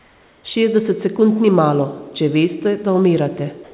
Šestdeset sekund ni malo, če veste, da umirate.